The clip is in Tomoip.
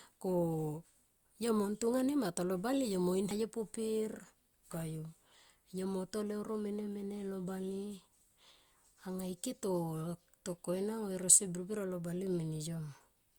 ko yomo tonga lo bale per yomo inhayo poper koyu yomoto leuro mene, mene alo bale anga ike to koinangoi e rosi birbir alo bale mene yoma